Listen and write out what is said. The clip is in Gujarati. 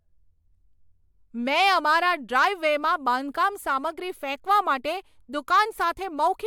મેં અમારા ડ્રાઈવ વેમાં બાંધકામ સામગ્રી ફેંકવા માટે દુકાન સાથે મૌખિક